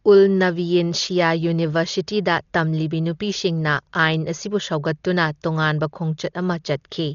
ꯎꯜ ꯅꯕꯤꯌꯤꯟ ꯁꯤꯌꯥ ꯌꯨꯅꯤꯚꯔꯁꯤꯇꯤꯗ ꯇꯝꯂꯤꯕꯤ ꯅꯨꯄꯤꯁꯤꯡꯅ ꯑꯥꯏꯟ ꯑꯁꯤꯕꯨ ꯁꯧꯒꯠꯇꯨꯅ ꯇꯣꯉꯥꯟꯕ ꯈꯣꯡꯆꯠ ꯑꯃ ꯆꯠꯈꯤ꯫